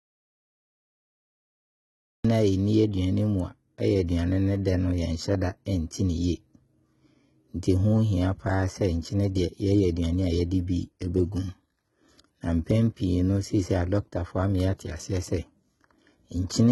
na ɔnni yɛn aduane mu a, ɔyɛ a aduane no ne dɛ no yɛnhyɛda nte no yie. Nti ho hia paa sɛ nkyene deɛ yɛyɛ aduane a yɛde bi bɛgu mu. Na mpɛn pii no, seisei adɔkotafoɔ ama yɛate aseɛ sɛ, nkyene